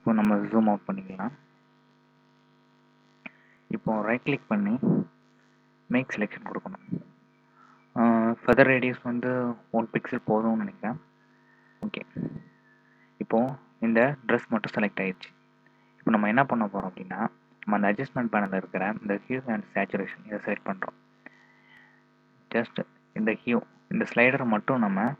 இப்போ நம்ம zoom out பண்ணிக்கலாம் இப்போ ரைட் கிளிக் பண்ணி மேக் செலெக்ஷன் கொடுக்கணும் ஃபெதர் ரேடியஸ் வந்து ஒன் பிக்சல் போதும்னு நினைக்கிறேன் ஓகே இப்போது இந்த ட்ரெஸ் மட்டும் செலக்ட் ஆகிடுச்சு இப்போ நம்ம என்ன பண்ண போகிறோம் அப்படின்னா நம்ம அந்த அட்ஜஸ்ட்மெண்ட் பேனலில் இருக்கிற இந்த ஹியூ அண்ட் சேச்சுரேஷன் இதை செலக்ட் பண்ணுறோம் ஜஸ்ட் இந்த ஹியூ இந்த ஸ்லைடரை மட்டும் நம்ம